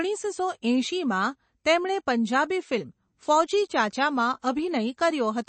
ઓગણીસસો એંશીમાં, તેમણે પંજાબી ફિલ્મ 'ફૌજી ચાચા'માં અભિનય કર્યો હતો.